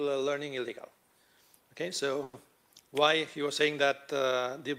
learning illegal. Okay, so why he was saying that uh, deep,